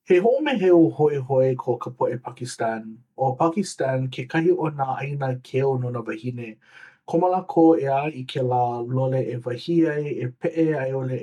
He moʻomeheu hoihoi ko ka poʻe pakistan ʻo pakistan kekahi o nā ʻāina keu no nā wahine. Komo lākou ʻeā i kēlā lole e wahī ai e peʻe a i ʻole